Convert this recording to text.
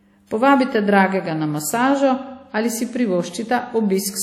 Povabite dragega na masažo ali si privoščita obisk